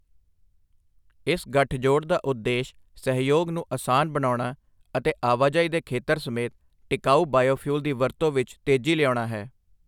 ਇਸ ਗਠਜੋੜ ਦਾ ਉਦੇਸ਼ ਸਹਿਯੋਗ ਨੂੰ ਅਸਾਨ ਬਣਾਉਣਾ ਅਤੇ ਆਵਾਜਾਈ ਦੇ ਖੇਤਰ ਸਮੇਤ ਟਿਕਾਊ ਬਾਇਓਫਿਊਲ ਦੀ ਵਰਤੋ ਵਿੱਚ ਤੇਜ਼ੀ ਲਿਆਉਣਾ ਹੈ।